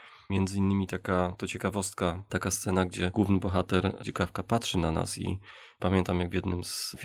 Między innymi taka, to ciekawostka, taka scena, gdzie główny bohater, ciekawka patrzy na nas i Pamiętam, jak w jednym z